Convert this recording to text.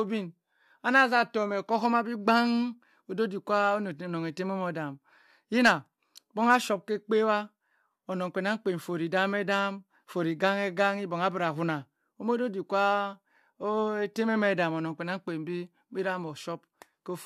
gbin anah zha homeh okho homa bi gbann odey dik kah kwa onongh ettem onoh dham yina kbong ashoow kah kpaywha onong kpienankpien folh eddam edham folh ganegange bungh abral whuna odey dik kwa ottem omoh onong kpienankpien bi eddena moh shupe koh